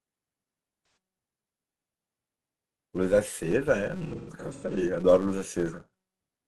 Luz acesa, é tudo que eu sabia. Adoro luz acesa.